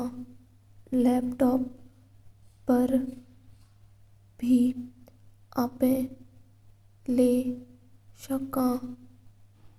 आपा डॉक्टर से मिल कर बे ला